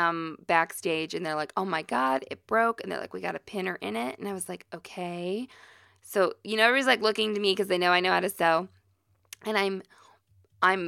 am backstage and they're like, oh my God, it broke. And they're like, we got a pinner in it. And I was like, okay. So, you know, everybody's like looking to me because they know I know how to sew. And I'm, I'm